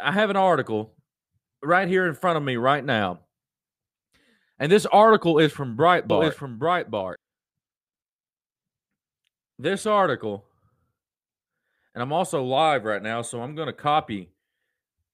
I have an article right here in front of me right now. And this article is from Breitbart. This article, and I'm also live right now, so I'm going to copy